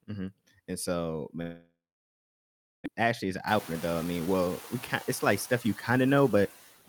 Mm-hmm. And so, man, actually is an eye opener, though. I mean, well, we kind it's like stuff you kind of know, but